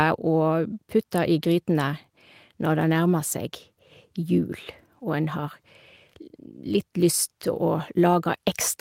å b putte i grytene når det nærmer seg jul, og en har litt lyst å lage ekstra